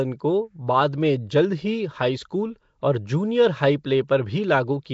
को बाद में जल्द ही हाई स्कूल और जूनियर हाई प्ले पर भी लागू